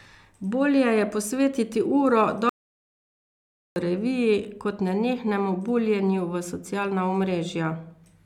Bolje je posvetiti uro reviji kot nenehnemu buljenju v socialna omrežja.